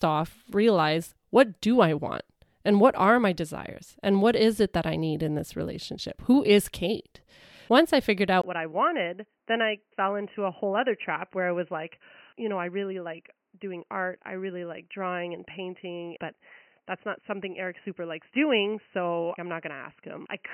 off realize what do I want? And what are my desires? And what is it that I need in this relationship? Who is Kate? Once I figured out what I wanted, then I fell into a whole other trap where I was like, you know, I really like doing art. I really like drawing and painting, but that's not something Eric super likes doing, so I'm not going to ask him. I